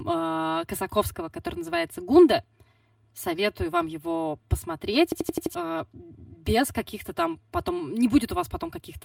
э, Косаковского, который называется «Гунда». Советую вам его посмотреть э, без каких-то там потом... Не будет у вас потом каких-то